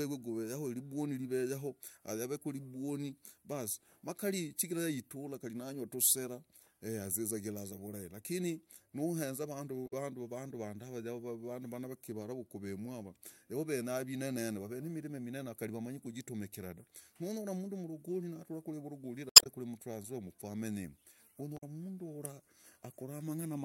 yaho. ayaveku ribwoni baas makari chigira yayitula anywa tosera azizagilazavurahi lakini nohenza vandu vandava yava vandu venava vanakivara vakomuava yavo venya vinene. vave nimirimi minene kari vamanyi kujitumikira da monyora umndu mrogori natura kuri evorogori avundu kuri m- tranzyoya mwakamenyimu onyora umndura akora mang'ana